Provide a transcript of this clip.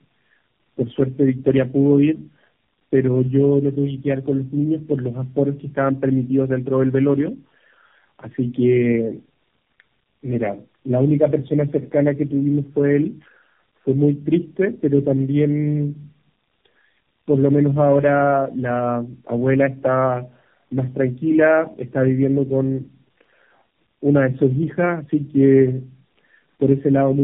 por suerte Victoria pudo ir, pero yo me tuve que quedar con los niños por los aforos que estaban permitidos dentro del velorio. Así que, mira, la única persona cercana que tuvimos fue él. Fue muy triste, pero también, por lo menos ahora, la abuela está más tranquila, está viviendo con una de sus hijas, así que por ese lado muy